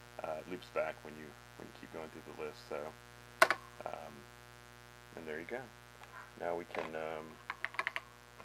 uh, it leaps back when you, when you keep going through the list. So um, and there you go. Now we can um,